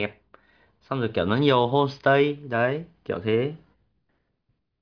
đẹp xong rồi kiểu nó nhiều homestay đấy kiểu thế